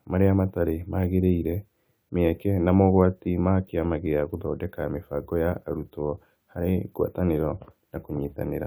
marĩa matarĩ magĩrĩire, mĩeke, na mogwati ma Kĩama gĩa gũthondeka mĩbango ya arutwo harĩ ngwatanĩro na kũnyitanĩra.